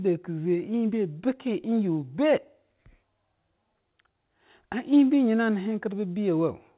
de kze eingbei bke n'yubei a eingbei nyina nhenthir bbiyowo,